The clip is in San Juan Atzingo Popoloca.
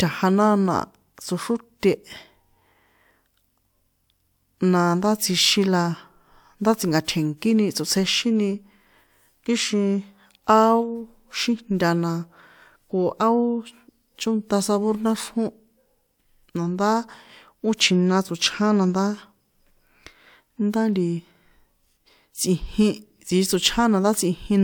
tjaja nána tsoxróte, nandá tsjixin la ndă tsi̱nka̱tjiènkini tsotsjexini kixin á ó xíjnta na, ko a ó chónta sabor náxrjón nandá ó chjina tsochján nandá, ndá tiii, tsꞌijin tsjixin tsochján nandá tsꞌijin